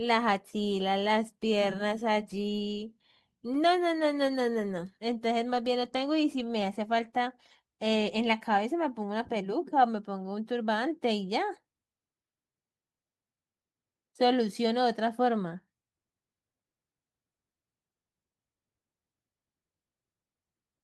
Las axilas, las piernas allí. No, no, no, no, no, no, no. Entonces más bien lo tengo y si me hace falta eh, en la cabeza me pongo una peluca o me pongo un turbante y ya. Soluciono de otra forma.